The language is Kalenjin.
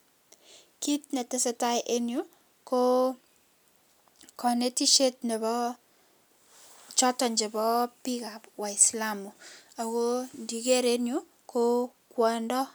Kitnetesetai enyuu koo konetishet neboo choton cheboo biik waisilamu akoo ndiker enyuu koo kwondo